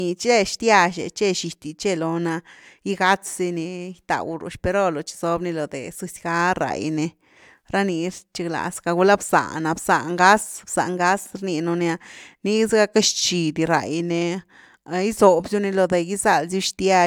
tche xtyaxy. tche xity. tche lony’a gigatz zini, gitaw ru xperolw, sob ni lo déh, zëzy ga rai ni, ra ni rchiglazacka, gula bzá na, bzá ngaz rninuni ah, ni zëga queity rtxi di rai ni, gizob siu ni lo de, guzalziu xtiax,